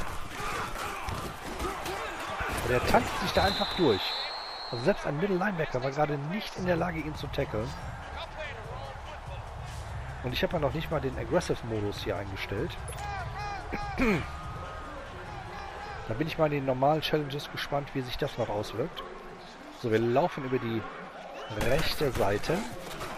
Und er tanzt sich da einfach durch. Also selbst ein Middle Linebacker war gerade nicht in der Lage, ihn zu tackeln. Und ich habe ja noch nicht mal den Aggressive-Modus hier eingestellt. da bin ich mal in den normalen Challenges gespannt, wie sich das noch auswirkt. So, wir laufen über die rechte Seite.